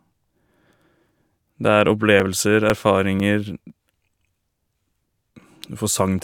Det er opplevelser, erfaringer, du får